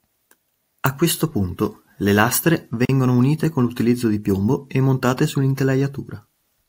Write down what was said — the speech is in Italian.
A questo punto, le lastre vengono unite con l'utilizzo di piombo e montate sull'intelaiatura.